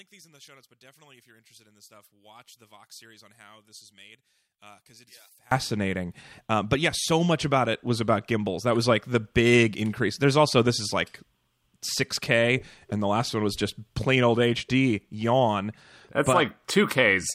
link these in the show notes. But definitely, if you're interested in this stuff, watch the Vox series on how this is made because uh, it is yeah. fascinating. Um, but yeah, so much about it was about gimbals. That was like the big increase. There's also this is like 6K, and the last one was just plain old HD. Yawn. That's but, like two Ks.